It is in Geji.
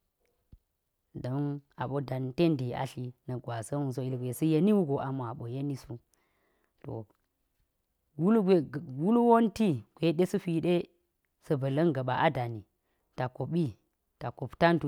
don a ɓo da̱n ten dii atli na̱k gwasa̱n wu so. ilgwe sa̱ yeni wu go ami wo a ɓo yeni so. to, wul gwe ga̱g wul wonti, gwe ɗe sa̱a̱ hwiɗe, sa̱a̱ ba̱la̱n ga̱ɓa a dani. ta koɓi, ta kop tantu